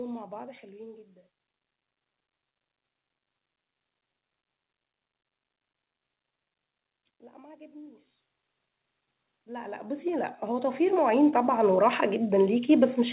مع بعض حلوين جدا لا ما عجبنيش لا لا بصي لا هو توفير مواعين طبعا وراحة جدا ليكي بس مش